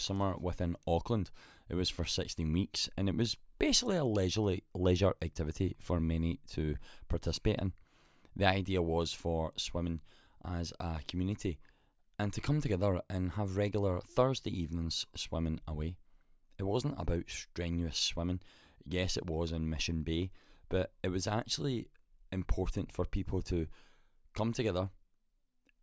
summer within Auckland. It was for 16 weeks and it was basically a leisurely leisure activity for many to participate in. The idea was for swimming as a community and to come together and have regular Thursday evenings swimming away. It wasn't about strenuous swimming. Yes, it was in Mission Bay, but it was actually important for people to come together